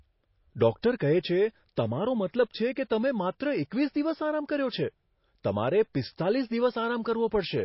Doctor કહે છે, તમારો મતલબ છે કે તમે માત્ર એકવીસ દિવસ આરામ કર્યો છે? તમારે પીસ્તાલીસ દિવસ આરામ કરવો પડશે.